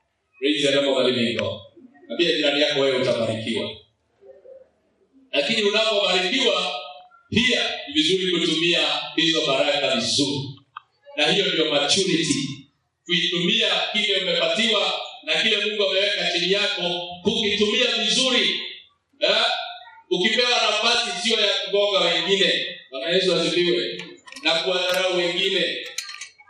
nabia jirani yako wewe utabarikiwa lakini unapobarikiwa pia ni vizuri kutumia hizo baraka vizuri na hiyo ndio maturity kuitumia kile umepatiwa na kile mungu ameweka chini yako kukitumia vizuri ukipewa nafasi sio ya kugonga wengine bwana yesu asifiwe na kuwadharau wengine